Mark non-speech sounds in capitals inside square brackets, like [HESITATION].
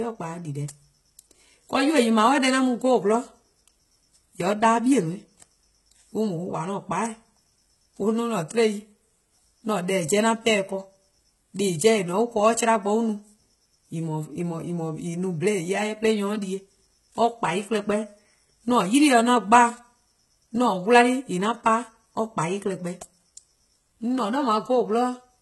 or kpa-eh or 'di deh. 'Yu yu-a 'jeh :dao' deh 'on mu-a 'goo: :gwlor :yee' or 'da or 'bei' 'weh, on 'wa 'an-a' :kpaa 'weh. on 'duo: 'an tiei', deh-a 'jeh 'sn pehn-an ken, deh-a 'jeh an po-a 'de 'chlan bo 'de an no-a [HESITATION] :blee: yor-eh 'de nyor-a 'di-eh or kpa en klehkpeh 'weh. 'An 'ylii: 'an gba-a, 'an 'wla+ 'an pa-' or kpa en klehkpeh 'weh. 'on :ne-a 'de 'goo: :gwlor